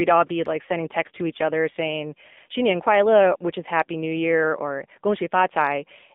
we'd all be like sending texts to each other saying, Xinian Kuai Le, which is Happy New Year, or Gong Xi Fa Cai.